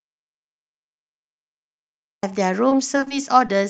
have their room service orders